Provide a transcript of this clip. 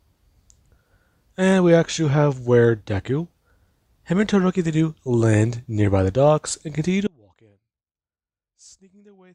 And we actually have where Deku, him and Todoroki, they do land nearby the docks and continue to